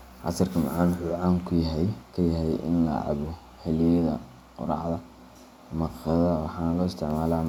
casiirka macaan wuxuu caan ka yahay in la cabo xilliyada quraacda ama qadada, waxaana loo isticmaalaa